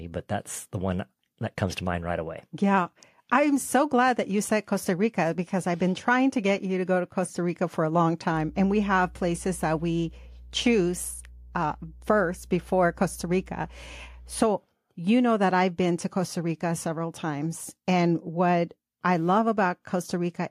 me, but that's the one that comes to mind right away. Yeah. I'm so glad that you said Costa Rica because I've been trying to get you to go to Costa Rica for a long time. And we have places that we choose uh, first before Costa Rica. So you know that I've been to Costa Rica several times. And what I love about Costa Rica